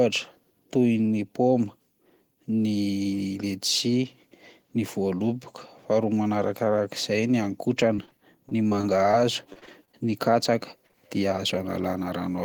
ohatra, toy ny paoma, ny ledsy, ny voaloboka; faharoa manarakarak'izay ny haninkotrana: ny mangahazo, ny katsaka dia azo analana rano